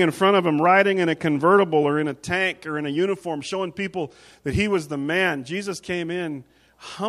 in front of him, riding in a convertible or in a tank or in a uniform, showing people that he was the man. Jesus came in